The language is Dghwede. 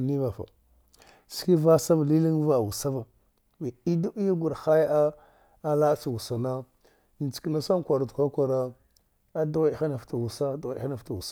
na fe ski vassa illinse wusa va ɗiɗuwe gure hiya a laba ca wusana, niekene sana kwara kwara dughwedeha fte wusi dughwede fte wusa